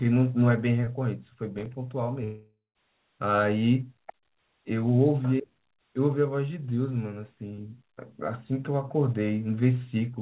não, não é bem recorrente, isso foi bem pontual mesmo. Aí eu ouvi eu ouvi a voz de Deus, mano, assim, assim que eu acordei, um versículo